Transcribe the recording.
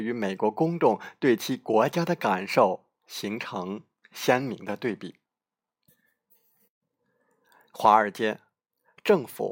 与美国公众对其国家的感受形成鲜明的对比。华尔街政